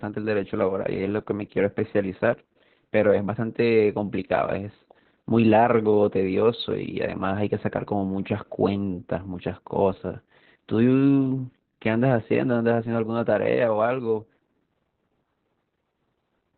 bastante el derecho laboral y es lo que me quiero especializar, pero es bastante complicado, es muy largo, tedioso y además hay que sacar como muchas cuentas, muchas cosas. ¿Tú qué andas haciendo? ¿Andas haciendo alguna tarea o algo?